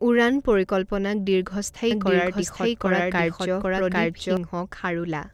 উড়ান পৰিকল্পনাক দীৰ্ঘস্থায়ী কৰাৰ দিশত কৰা কাৰ্য প্ৰদীপ সিংহ খাৰোলা